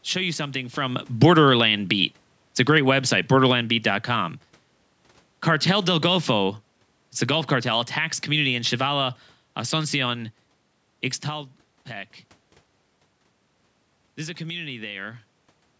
show you something from Borderland Beat. It's a great website, borderlandbeat.com. Cartel del Golfo, it's the Gulf Cartel, attacks community in Chivela, Asuncion, Ixtalpec. There's a community there